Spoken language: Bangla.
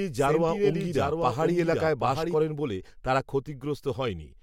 সেন্টিনেলি জারোয়া ওঙ্গিরা পাহাড়ি এলাকায় বাস করেন বলে তারা ক্ষতিগ্রস্ত হয়নি